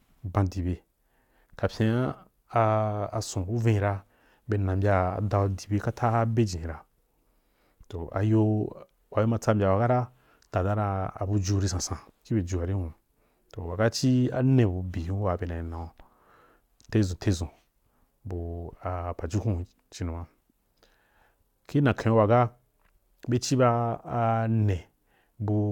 ban diibe kapyen a son ku vinni ra be na mbyaa adau diibe kata be jinni ra toh ayo waa be ma tsa mbyan kata ta ra a buju ri sansan ji bye ju, toh waga ci ane bu bii hun waa bena na teʒun teʒun gi nyaken bu waaga be ciba a nebu